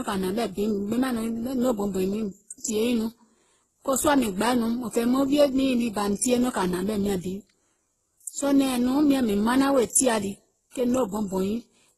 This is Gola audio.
ɓèmȧŋ nɔŋ noo bɔuŋ bɔ̀ùŋ lii mìŋ tìyèeiŋ nɔŋ ko suȧ miìŋ gbaì nɔŋ mùŋ fèìm nɔŋ wuiyè fiì lii bȧ mìŋ tìyèeiŋ nɔŋ kȧ hnȧŋ ɓɛ̀ miȧŋ biì soo nɛ̀ɛŋ nɔŋ mìŋ manaŋ wèè tìàa lii, ke noo bɔuŋ bɔ̀ùŋ yii,